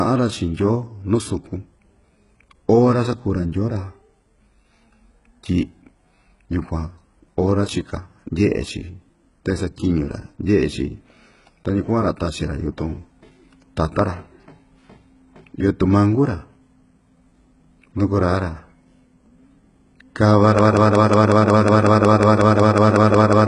ka'an‑ra chii ndyoo nu sukun ora sakuu‑ra ndyoo‑ra tyi yukuan ora chika ndye'e‑chi ta'i satyiñu‑ra ndye'e‑chi tañi kua'an‑ra tachi‑ra yutun tatan‑ra iyo tumanku‑ra nu kura‑ra kava‑ra vatyi